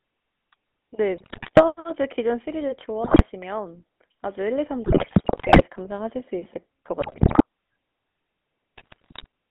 네. 스타워즈 기존 시리즈 좋아하시면 아주 1, 2, 3도 즐겁게 감상하실 수 있을 것 같아요.